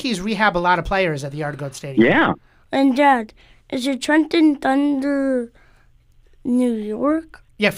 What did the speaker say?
rehab a lot of players at the Goat Stadium. Yeah. And Dad, is it Trenton Thunder, New York? Yeah, for